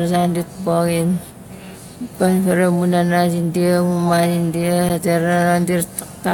zan dit poxin pana zera fa nana zindia amu mama zindia a zera non dit taktak